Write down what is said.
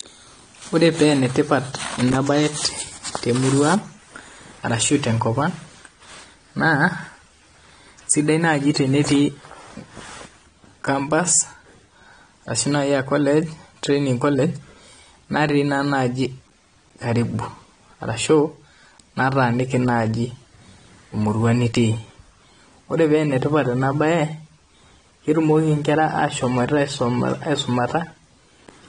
Ore paa enetipat ena mbae temurua ang ashu tenkop ang naa sidai naaji tenetii campus ashu training college natii naaji karibu ashuu nataniki emurua nitii ore paa enetipat ena mbae ketumoki Nkera ashom aisumata netum